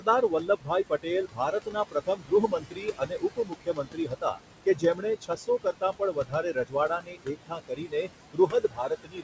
સરદાર વલ્લભભાઈ પટેલ ભારતના પ્રથમ ગૃહમંત્રી અને ઉપમુખ્યમંત્રી હતા કે જેમણે છસો કરતાંં પણ વધારે રજવાડાંંને એકઠાં કરીને બૃહદ ભારતની રચના